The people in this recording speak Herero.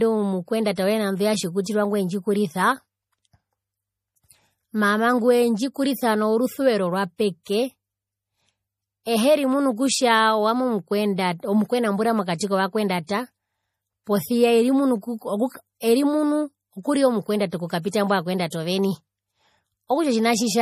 omukuetanda woya nandu ya tjikutirua ngwendjikurisa. Mama ngwi wendjikurisa norusuverorwa peke eherimunu kutja owami omukuendata omukuenambura mokati kova kuendata posia erimunu okukapi erimunu okurira omukuendata okukapita imbo vakuendata oveni okutja otjinatji